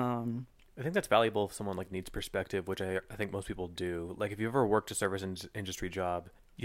Um, I think that's valuable if someone like needs perspective, which I, I think most people do. Like if you ever worked a service in- industry job, you